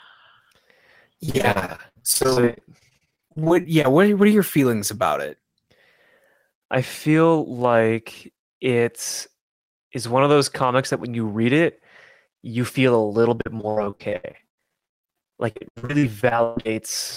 Yeah. yeah. So, so, what? Yeah. What? What are your feelings about it? I feel like it's is one of those comics that when you read it, you feel a little bit more okay. Like it really validates